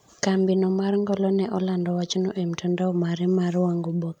Kambi no mar ngolo ne olando wachno e mtandao mare mar wangoboke.